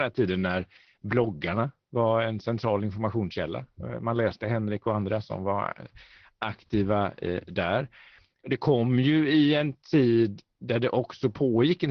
här tiden när bloggarna var en central informationskälla. Eh, man läste Henrik och andra som var aktiva där. Det kom ju i en tid där det också pågick en